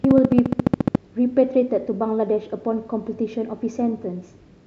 he will be repatriated to Bangladesh upon completion of his sentence